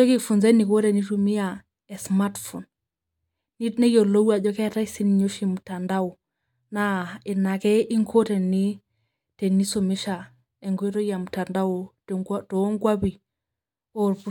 aifunsan neikoo tenetumia esmartphone. Neiyelou ajo keetai sii ninye emtandao naa ena ake iikoo tinisomeshaa enkotei emtandao to nkwaapi o